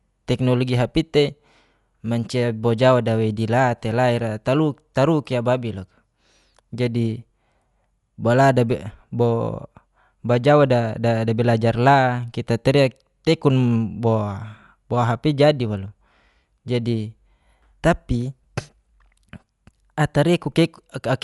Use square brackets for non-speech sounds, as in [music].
teknologi hp i tei mancia bo jawa da wei di la te la ira taluk taruk iababi loka. jadi, [hesitation] ba jawa da balajar la kita ataria tekun boa boa hp i jadi waluk jadi. tapi, [noise] ataria kukekun